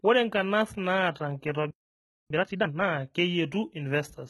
Ore nkanas naata nkitobirat sidan naa keyietu investors